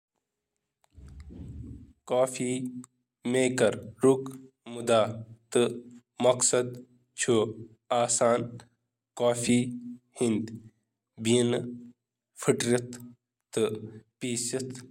کافی بناوَن وٲلۍ سُنٛد مقصد چھُ کافی بناوُن۔